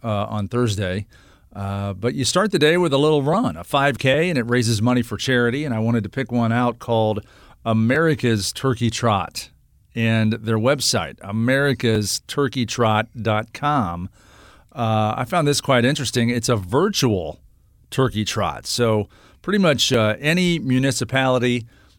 on thursday uh, but you start the day with a little run, a 5K, and it raises money for charity. And I wanted to pick one out called America's Turkey Trot and their website, americasturkeytrot.com. Uh, I found this quite interesting. It's a virtual turkey trot. So, pretty much uh, any municipality,